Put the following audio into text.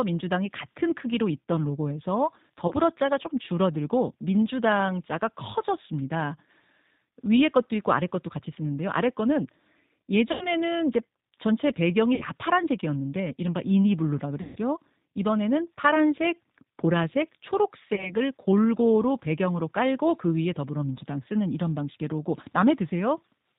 같은 크기로 있던 로고에서 더불어 자가 조금 줄어들고 민주당 자가 커졌습니다. 위에 것도 있고 아래 것도 같이 쓰는데요. 아래 거는 예전에는 이제 전체 배경이 다 파란색이었는데 이른바 이니블루라 그랬죠. 이번에는 파란색, 보라색, 초록색을 골고루 배경으로 깔고 그 위에 더불어민주당 쓰는 이런 방식의 로고 마음에 드세요?